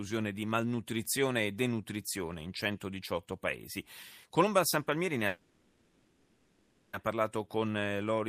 diffusione di malnutrizione e denutrizione in 118 paesi. Colomba San ne ha parlato con eh, Loris